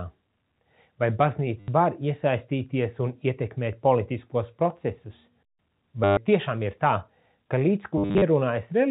Vai baznīca var iesaistīties un ietekmēt politiskos procesus? tiešām ir tā, ka līdz ko ierunājas